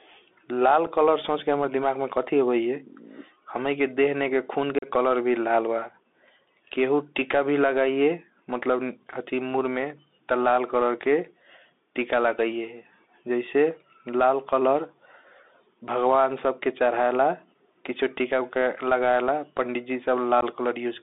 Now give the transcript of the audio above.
लाल कलर सोच के हाम्रा दिमाग मे काठी आबाइया हमैके देह नेके खून के कलर व लाल ब । खू तिक व लागैया मतलब मूर मे त लाल कलर क तिक लागैया । जैसे लाल कलर वगवान सब के चरहेला किसीओ तिक ऊक लगेला पड़ीजी सब लाल कलर उसए